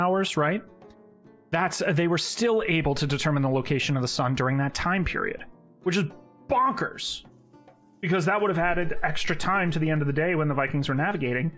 hours, right? That's they were still able to determine the location of the sun during that time period, which is bonkers. Because that would have added extra time to the end of the day when the Vikings were navigating